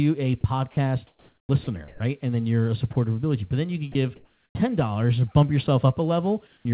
you a podcast listener, right? And then you're a supporter of Ability. But then you could give $10 and bump yourself up a level and